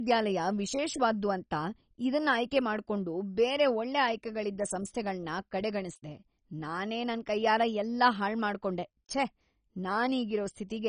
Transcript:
ವಿಶ್ವವಿದ್ಯಾಲಯ ವಿಶೇಷ್ವಾದ್ದು ಅಂತ ಇದುನ್ ಆಯ್ಕೆ ಮಾಡ್ಕೊಂಡು ಬೇರೆ ಒಳ್ಳೆ ಆಯ್ಕೆಗಳಿದ್ದ ಸಂಸ್ಥೆಗಳನ್ನ ಕಡೆಗಣಿಸ್ದೆ. ನಾನೇ ನನ್‌ ಕೈಯಾರೆ ಎಲ್ಲ ಹಾಳ್ಮಾಡ್ಕೊಂಡೆ, ಛೇ! ನಾನೀಗಿರೋ ಸ್ಥಿತಿಗೆ